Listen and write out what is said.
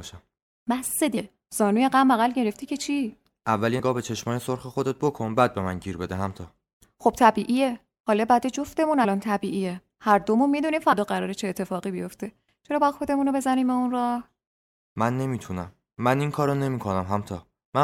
باشم بس دیگه زانوی غم بغل گرفتی که چی اول نگاه به چشمای سرخ خودت بکن بعد به من گیر بده هم تا خب طبیعیه حالا بعد جفتمون الان طبیعیه هر دومون میدونیم فردا قراره چه اتفاقی بیفته چرا با خودمون رو بزنیم اون را من نمیتونم من این کارو نمیکنم همتا من